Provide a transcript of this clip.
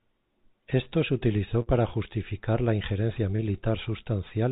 Esto se utilizó para justificar la injerencia militar sustancial